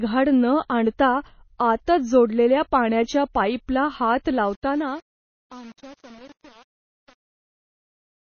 बिघाड न आणता आतच जोडलेल्या पाण्याच्या पाईपला हात लावताना आमच्यासमोरच्या संभाव्य आव्हानांबद्दल